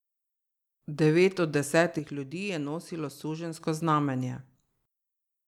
Devet od desetih ljudi je nosilo suženjsko znamenje.